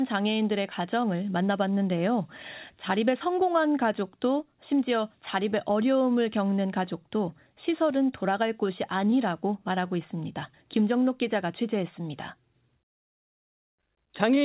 장애인들의 가정을 만나봤는데요. 자립에 성공한 가족도 심지어 자립에 어려움을 겪는 가족도 시설은 돌아갈 곳이 아니라고 말하고 있습니다. 김정록 기자가 취재했습니다. 장애인